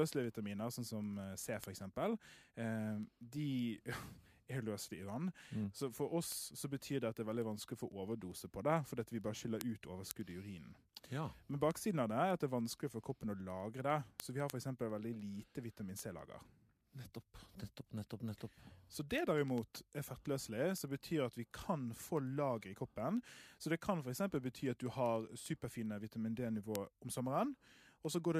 vannløselige vitaminer, sånn som eh, C f.eks., eh, de er løselig i vann. Mm. Så for oss så betyr det at det er veldig vanskelig å få overdose på det, fordi at vi bare skiller ut overskuddet i urinen. Ja. Men baksiden av det er at det er vanskelig for kroppen å lagre det. Så vi har f.eks. veldig lite vitamin C-lager. Nettopp, nettopp, nettopp. nettopp. Så det derimot er fettløselig, som betyr at vi kan få lager i kroppen. Så det kan f.eks. bety at du har superfine vitamin D-nivå om sommeren, og så går